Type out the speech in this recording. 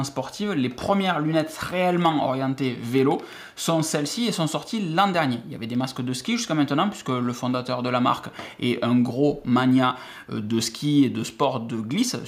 sportives. Les premières lunettes réellement orientées vélo sont celles-ci et sont sorties l'an dernier. Il y avait des masques de ski jusqu'à maintenant, puisque le fondateur de la marque est un gros mania euh, de ski et de sport de glisse